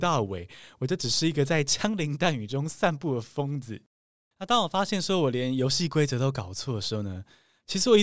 到尾，我就只是一个在枪林弹雨中散步的疯子。那当我发现说我连游戏规则都搞错的时候呢？其实我一